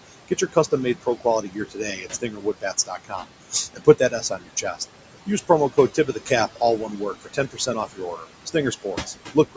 Get your custom made pro quality gear today at stingerwoodbats.com and put that S on your chest. Use promo code tip of the cap, all one word, for 10% off your order. Stinger Sports. Look